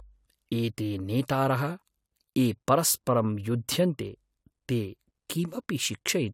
एते नेतारः, ये परस्परं युध्यन्ते, ते किमपि शिक्षयितुं